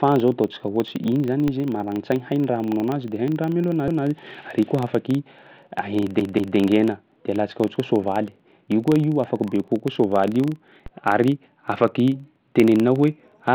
zao ataontsika ohatsy, igny zany izy marani-tsaigny. Hainy raha hamono anazy, hainy raha hamelo anazy. Ary i koa afaky ahi- dengena. De alantsika ohatsy koa soavaly, io koa io afaky baikoa koa io soavaly io ary afaky teneninao hoe: ah!